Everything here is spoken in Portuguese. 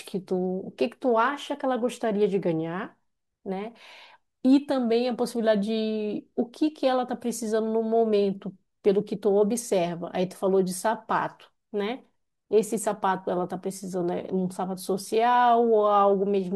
que tu, o que que tu acha que ela gostaria de ganhar, né? e também a possibilidade de o que que ela está precisando no momento, pelo que tu observa. Aí tu falou de sapato, né? Esse sapato ela está precisando é um sapato social ou algo mesmo